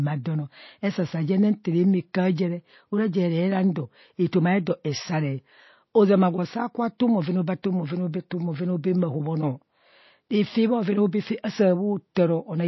ramadon ọ. esasa jen ne ntarama kaa je re ora je re nang dọọ etoma eedo esaree. Ozama agwo saa kubho atun obheven aobee, tun bboven aobee, tun bhoven aobee, maa hubhe onọọ refe bho, bhoven fe asaa bho taaro, anang